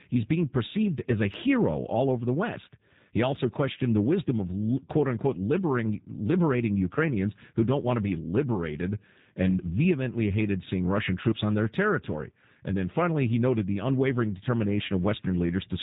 he's being perceived as a hero all over the West. He also questioned the wisdom of quote unquote liberating, liberating Ukrainians who don't want to be liberated and vehemently hated seeing Russian troops on their territory. And then finally, he noted the unwavering determination of Western leaders to